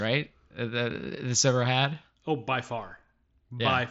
right? Uh, this ever had? Oh, by far yeah. by